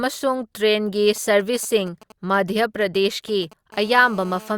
ꯑꯃꯁꯨꯡ ꯇ꯭ꯔꯦꯟꯒꯤ ꯁꯔꯕꯤꯁꯁꯤꯡ ꯃꯙ꯭ꯌ ꯄ꯭ꯔꯗꯦꯁꯀꯤ ꯑꯌꯥꯝꯕ